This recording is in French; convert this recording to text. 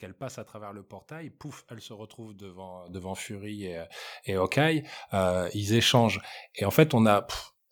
qu'elle passe à travers le portail, pouf, elle se retrouve devant devant Fury et, et Hawkeye, ils échangent, et en fait on a